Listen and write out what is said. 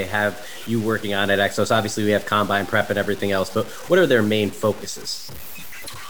have you working on at Exos? Obviously, we have combine prep and everything else, but what are their main focuses?